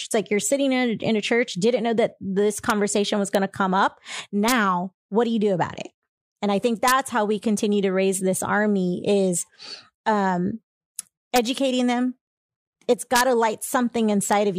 It's like you're sitting in a, in a church, didn't know that this conversation was going to come up. Now, what do you do about it? And I think that's how we continue to raise this army is um educating them. It's got to light something inside of